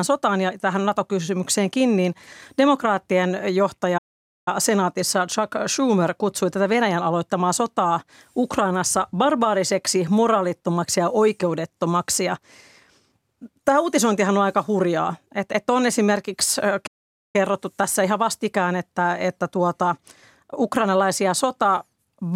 sotaan ja tähän NATO-kysymykseenkin, niin demokraattien johtaja senaatissa Chuck Schumer kutsui tätä Venäjän aloittamaa sotaa Ukrainassa barbaariseksi, moraalittomaksi ja oikeudettomaksi. Ja tämä uutisointihan on aika hurjaa. että et on esimerkiksi kerrottu tässä ihan vastikään, että, että tuota, ukrainalaisia sotavankeja